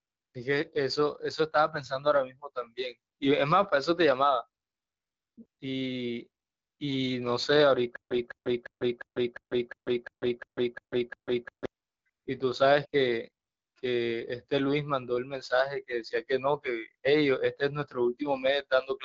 Es que eso, eso estaba pensando ahora mismo también. Y es más, para eso te llamaba. Y, y no sé, ahorita Y tú sabes que, que este Luis mandó el mensaje que decía que no, que ellos, este es nuestro último mes dando